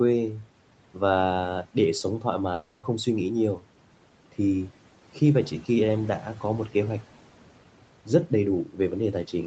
quê và để sống thoải mái không suy nghĩ nhiều thì khi và chỉ khi em đã có một kế hoạch rất đầy đủ về vấn đề tài chính